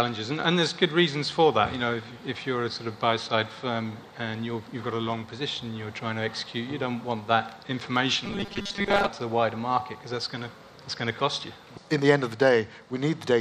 challenges. And, and, there's good reasons for that. You know, if, if you're a sort of buy-side firm and you have got a long position you're trying to execute, you don't want that information leakage to go out to the wider market because that's going to cost you in the end of the day, we need the